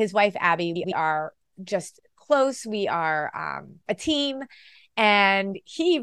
his wife, Abby, we are just close. We are um, a team. And he